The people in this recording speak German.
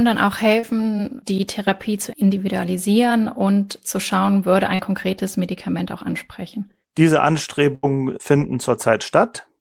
dann auch helfen, die Therapie zu individualisieren und zu schauen, würde ein konkretes Medikament auch ansprechen. Diese Anstrebungen finden zurzeit statt.